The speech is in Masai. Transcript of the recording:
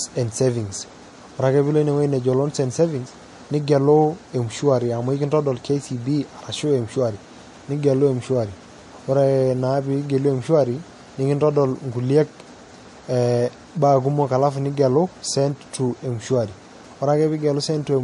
and savings, ore piilo ineweji nejo loans and savings nigelu m-shuari amu kintodol KCB ashu m-shuari nigelu m-shuari, oree naa piigelu m-shuari nikintodol nkulek baa kumok alafy nigelu send to Mshwari ore piigelu send to